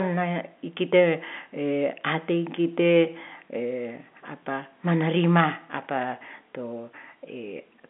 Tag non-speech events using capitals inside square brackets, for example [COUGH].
na ikite atei kite [HESITATION] manarima apato